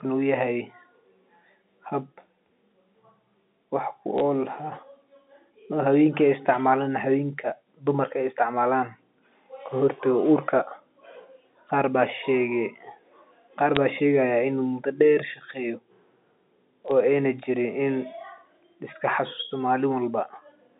uu yahay hab wax ku ool ah oo habeenka aay isticmaalan kahor taga uurka qaar baa shegayaa in waqti deer uu shaqeeyo